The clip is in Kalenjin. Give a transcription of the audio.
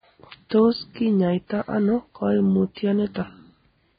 Tos kinyaita ono koimutioniton.